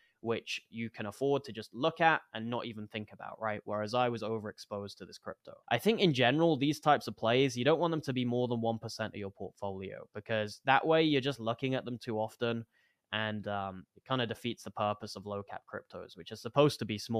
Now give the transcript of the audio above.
which you can afford to just look at and not even think about, right? Whereas I was overexposed to this crypto. I think in general, these types of plays, you don't want them to be more than 1% of your portfolio because that way you're just looking at them too often and um, it kind of defeats the purpose of low cap cryptos, which are supposed to be small